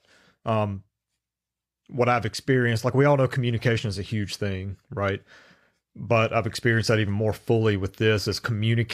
um, what I've experienced, like we all know, communication is a huge thing, right? But I've experienced that even more fully with this is communicating